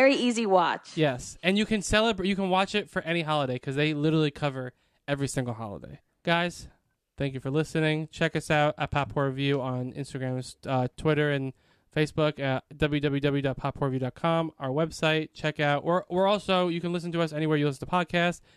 easy watch yes and you can celebrate you can watch it for any holiday because they literally cover every single holiday guys thank you for listening check us out at pop review on instagram uh, twitter and facebook at www.pophorrorview.com our website check out we're, we're also you can listen to us anywhere you listen to podcasts